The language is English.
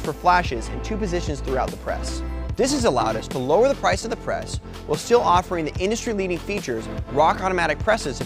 for flashes in two positions throughout the press. This has allowed us to lower the price of the press while still offering the industry-leading features ROQ Automatic presses have